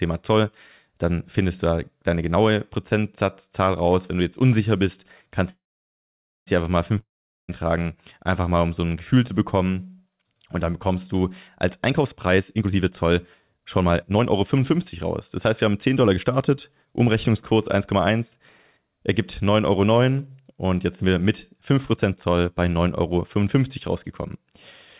Thema Zoll dann findest du da deine genaue Prozentsatzzahl raus. Wenn du jetzt unsicher bist, kannst du einfach mal 5% eintragen, einfach mal um so ein Gefühl zu bekommen. Und dann bekommst du als Einkaufspreis inklusive Zoll schon mal 9,55 Euro raus. Das heißt, wir haben 10 Dollar gestartet, Umrechnungskurs 1,1 ergibt 9,09 Euro und jetzt sind wir mit 5% Zoll bei 9,55 Euro rausgekommen.